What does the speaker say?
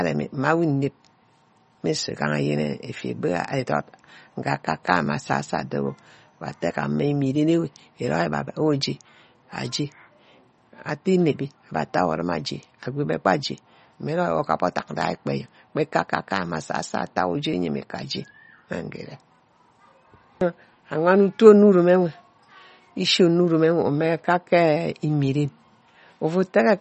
aremi mma aor înei, mmusi egagene egbi wor nga akaka your mme asasor your adouro atte îmeren wur îrom bah abe auor je, an je, átaí înepí abbe ate ausor mma aj́e ago mme beh aj́e, mmi rome wor gub adack gai ekler eyen Kube akela mme asasor your noo ja ase make kibba aj́e mme ngire, awan utu onerum ewe. íshi onurum imme kakai îmeren. uvu ке